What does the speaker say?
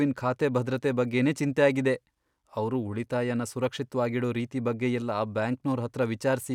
ಖಾತೆ ಭದ್ರತೆ ಬಗ್ಗೆನೇ ಚಿಂತೆ ಆಗಿದೆ, ಅವ್ರು ಉಳಿತಾಯನ ಸುರಕ್ಷಿತ್ವಾಗಿಡೋ ರೀತಿ ಬಗ್ಗೆಯೆಲ್ಲ ಬ್ಯಾಂಕ್ನೋರ್ ಹತ್ರ ವಿಚಾರ್ಸಿ